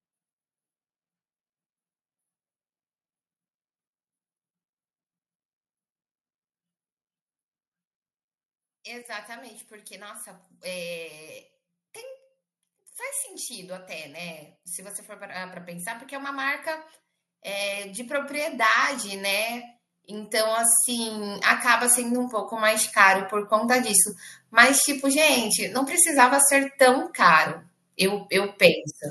exatamente, porque nossa, eh, Faz sentido até, né? Se você for para pensar, porque é uma marca é, de propriedade, né? Então, assim, acaba sendo um pouco mais caro por conta disso. Mas, tipo, gente, não precisava ser tão caro, eu, eu penso.